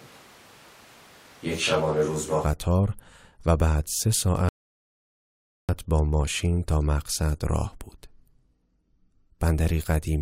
یک شبانه روز با قطار و بعد سه ساعت با ماشین تا مقصد راه بندری قدیمی